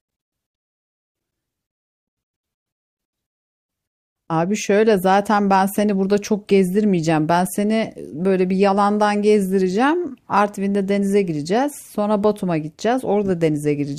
Abi şöyle zaten ben seni burada çok gezdirmeyeceğim. Ben seni e, böyle bir yalandan gezdireceğim. Artvin'de denize gireceğiz. Sonra Batum'a gideceğiz. Orada denize